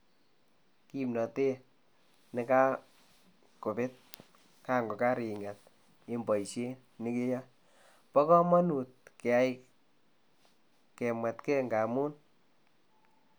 kipnatet nekaa kobeet kaan ko karingeet en boisiet nekeyae, bo kamanut keyai kemwetgsi ngamuun